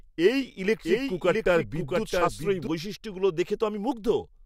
এই ইলেক্ট্রিক কুকারটার বিদ্যুৎ সাশ্রয়ী বৈশিষ্ট্যগুলো দেখে তো আমি মুগ্ধ!